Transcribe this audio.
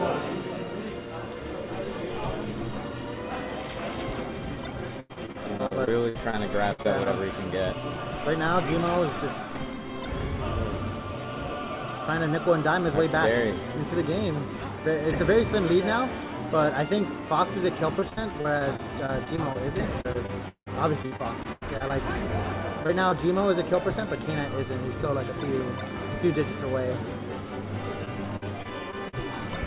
But really trying to grasp at whatever he can get. Right now, Gmo is just trying to nickel and dime his That's way back scary. into the game. It's a very slim lead now, but I think Fox is at kill percent, whereas uh, Gmo isn't. Or obviously Fox. Yeah, like right now Gmo is at kill percent, but K9 isn't. He's still like a few few digits away.